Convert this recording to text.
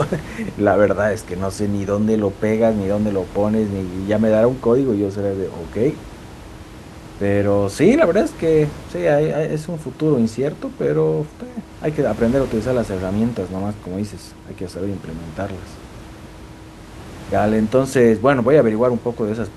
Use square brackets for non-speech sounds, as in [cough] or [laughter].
[laughs] la verdad es que no sé ni dónde lo pegas, ni dónde lo pones, ni y ya me dará un código y yo seré de, ok. Pero sí, la verdad es que sí, hay- hay- es un futuro incierto, pero eh, hay que aprender a utilizar las herramientas nomás, como dices, hay que saber implementarlas. Dale, entonces, bueno, voy a averiguar un poco de esas